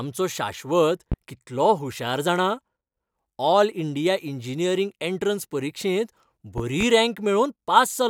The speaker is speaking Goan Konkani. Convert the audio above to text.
आमचो शाश्वत कितलो हुशार जाणा! ऑल इंडिया इंजिनीयरिंग एंट्रॅन्स परिक्षेंत वरी रँक मेळोवन पास जालो